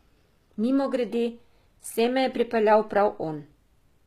Mimogrede, sem me je pripeljal prav on.